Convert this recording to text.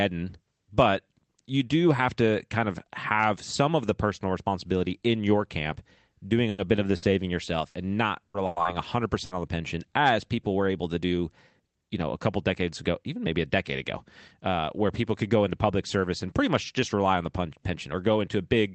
Armageddon, but you do have to kind of have some of the personal responsibility in your camp doing a bit of the saving yourself and not relying 100% on the pension as people were able to do you know a couple decades ago, even maybe a decade ago, uh, where people could go into public service and pretty much just rely on the pension, or go into a big